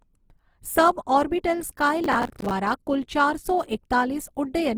સબ orbital Skylark દ્વારા કુલ ચારસો એકતાલીસ ઉડ્ડયન